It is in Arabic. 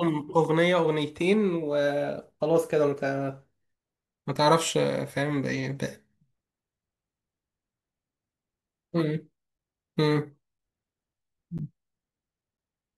لهم أغنية أغنيتين وخلاص كده مت... ما تعرفش فاهم بإيه بقى م- م.